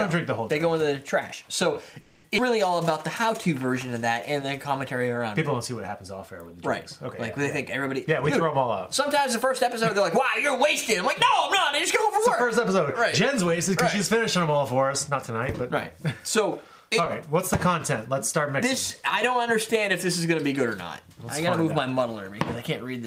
don't go, drink the whole. They go into the trash. So it's really all about the how-to version of that and then commentary around. People don't see what happens off air with the drinks. Right. Okay. Like yeah, they yeah. think everybody. Yeah, we dude, throw them all out. Sometimes the first episode they're like, "Wow, you're wasted." I'm like, "No, I'm not. I just go for it's work." first episode. Right. Jen's wasted because right. she's finishing them all for us. Not tonight, but right. So. It, all right, what's the content? Let's start mixing. This I don't understand if this is going to be good or not. Let's I got to move out. my muddler because I can't read the